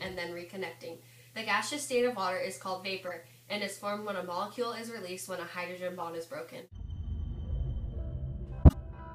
and then reconnecting. The gaseous state of water is called vapor and is formed when a molecule is released when a hydrogen bond is broken.